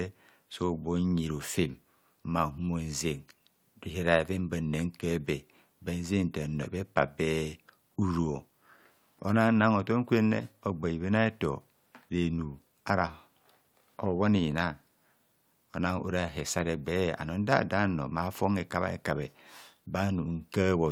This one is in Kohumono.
so gbunyi rofem mma nhumo nzen rehara bheven bana nka be banzentannor bhepa be uru ona nnang hotom kwenne bha ibhen a'etor renub ara obhonina ona ora hesare egba, anum nda dannor mafone hekabhe ekabhe ba num nkar